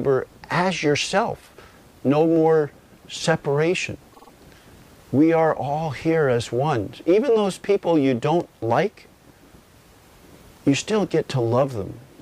neighbor as yourself. No more separation. We are all here as one. Even those people you don't like, you still get to love them.